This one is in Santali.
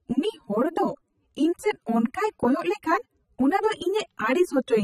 ᱩᱱᱤ ᱦᱚᱲ ᱫᱚ ᱤᱧ ᱥᱮᱡ ᱚᱝᱠᱟᱭ ᱠᱚᱭᱚᱜ ᱞᱮᱠᱷᱟᱱ ᱚᱱᱟ ᱫᱚ ᱤᱧᱮ ᱟᱹᱲᱤᱥ ᱚᱪᱚᱭᱤᱧᱟ